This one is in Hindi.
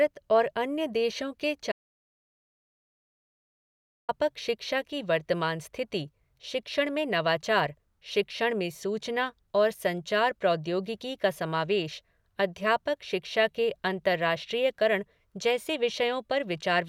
और अन्य देशों के अध्यापक शिक्षा की वर्तमान स्थिति, शिक्षण में नवाचार, शिक्षण में सूचना और संचार प्रौद्योगिकी का समावेश, अध्यापक शिक्षा के अंतरराष्ट्रीयकरण जैसे विषयों पर विचार